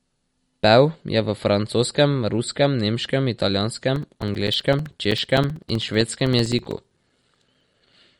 Pel je v francoskem, ruskem, nemškem, italijanskem, angleškem, češkem in švedskem jeziku.